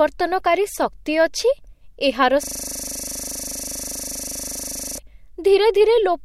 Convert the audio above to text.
ପରିବର୍ତ୍ତନକାରୀ ଶକ୍ତି ଅଛି, ଏହାର ଧୀରେ ଧୀରେ ଲୋପ